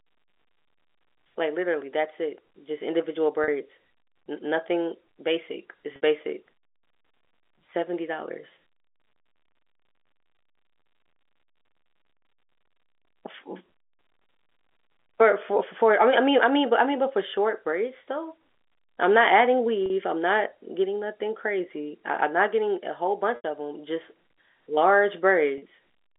Like literally, that's it. Just individual braids, N nothing basic. It's basic. $70. For, for for I mean I mean I mean but I mean but for short braids though. I'm not adding weave. I'm not getting nothing crazy. I, I'm not getting a whole bunch of them, just large braids.